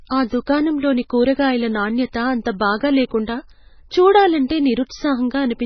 ఆ దుకాణంలోని కూరగాయల నాణ్యత అంత బాగా లేకుండా, చూడాలంటే నిరుత్సాహంగా